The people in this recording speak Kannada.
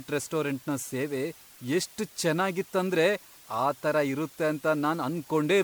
ರೆಸ್ಟೋರೆಂಟ್ನ ಸೇವೆ ಎಷ್ಟ್ ಚೇನ್ನಾಗಿತ್ ಅಂದ್ರೆ ಆ ತರ ಇರುತ್ತೆ ಅಂತ ನಾನ್ ಅನ್ಕೊಂಡೆ